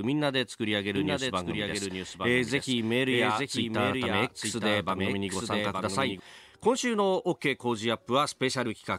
みんなで作り上げるニュース番組です。えー、ぜひ、メールやツイッター改め X で番組にご参加ください。今週の OK 工事アップはスペシャル企